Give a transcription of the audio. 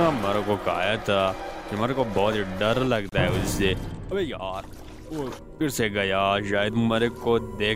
ना मेरे को कहा था कि मेरे को बहुत डर लगता है उससे अबे यार वो फिर से गया शायद मेरे को